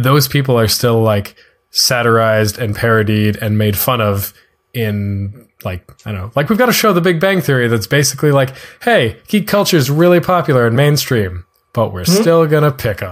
those people are still like satirized and parodied and made fun of in like I don't know, like we've got to show The Big Bang Theory that's basically like, hey, geek culture is really popular and mainstream, but we're mm-hmm. still gonna pick on